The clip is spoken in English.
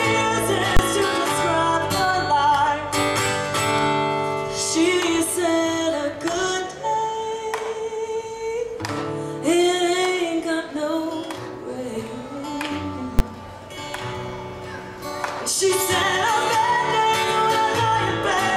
She said.